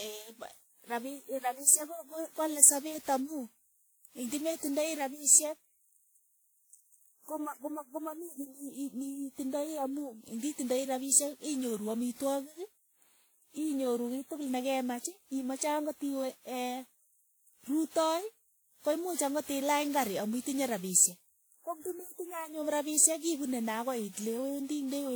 Eeh rapii ii rapisheek ko- ko- kowale sapeet amu intimetindoi rapishek ko- ma- ko- ma- ko mamii kii ni ii- iitindoi amu inditindoi rapisheek inyoru amitwogik, inyoru kei tukul ne ke maach, imache ang'ot iwe eee rutoi ko imuuch ang'ot ilaany kari amu itinye rapishek, ko ndimetinyei anyun rapishek ipunee nee akoi iit lewendii ndewendii